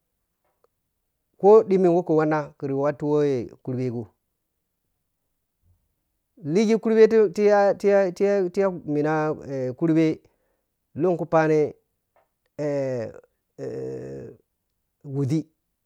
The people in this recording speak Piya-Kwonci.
koh ɗimmi kɔ wanna kɔri wattuh wɛ kurɓe gho ligikurɓeti ya-ya-ya mina kurɓe lunku phani wuzzi